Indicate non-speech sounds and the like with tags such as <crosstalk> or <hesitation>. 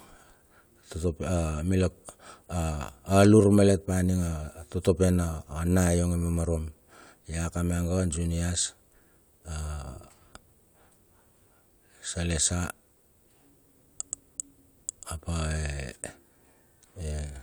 <hesitation> a alur malet pa a ning a totopen na nah ionge ma marom. Ia kamaga junias, a esalesa apa, e